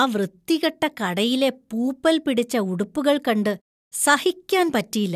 വൃത്തികെട്ട കടയിലെ പൂപ്പൽ പിടിച്ച ഉടുപ്പുകള്‍ കണ്ടു സഹിക്കാൻ പറ്റിയില്ല.